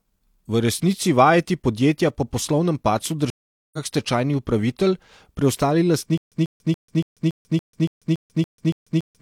V resnici vajeti podjetja po poslovnem padcu rokah stečajni upravitelj, preostali lastniki